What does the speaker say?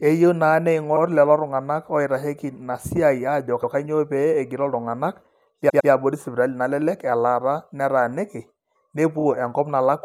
eyieu naa neing'or lelo tung'anak ooitasheiki ina siaii ajo kanyoo pee egiroo iltung'anak liabori sipitali nalelek elaata netaaniki, nepuo enkop nalakwa